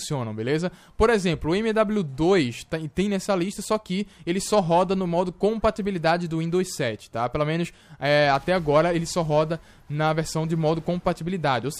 funcionam, beleza? Por exemplo, o MW2 tá, tem nessa lista, só que ele só roda no modo compatibilidade do Windows 7, tá? Pelo menos é, até agora ele só roda na versão de modo compatibilidade, ou